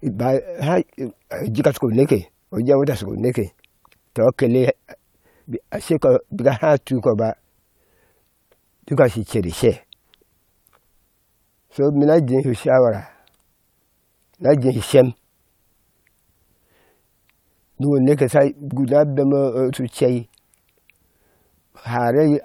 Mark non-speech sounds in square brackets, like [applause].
Ba hau jika shu ke neke shu jɛɛ hɛti a jika shii ko neke tɔɔ a kele a shekɔɔ bika hatuu ko duk a shi cer ishɛɛ shome ma jehe ushawara na jehe ishen ubin no neke shu [hesitation] na bɛma shu cɛai hara i